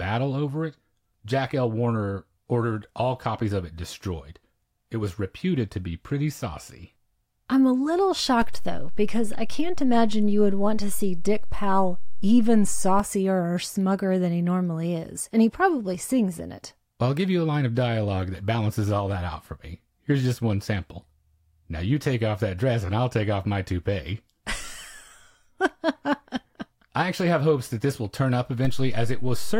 battle over it, Jack L. Warner ordered all copies of it destroyed. It was reputed to be pretty saucy. I'm a little shocked though, because I can't imagine you would want to see Dick Powell even saucier or smugger than he normally is, and he probably sings in it. Well, I'll give you a line of dialogue that balances all that out for me. Here's just one sample. Now you take off that dress and I'll take off my toupee. I actually have hopes that this will turn up eventually as it was